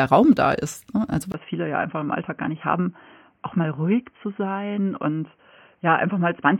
Raum da ist. Ne? Also, was viele ja einfach im Alltag gar nicht haben, auch mal ruhig zu sein und ja, einfach mal 20